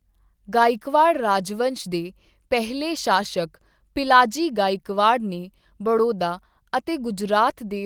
ਗਾਇਕਵਾੜ ਰਾਜਵੰਸ਼ ਦੇ ਪਹਿਲੇ ਸ਼ਾਸਕ ਪਿਲਾਜੀ ਗਾਇਕਵਾੜ ਨੇ ਬੜੌਦਾ ਅਤੇ ਗੁਜਰਾਤ ਦੇ